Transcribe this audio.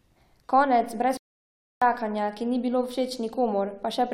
Konec čakanja, ki ni bilo všeč nikomur, pa še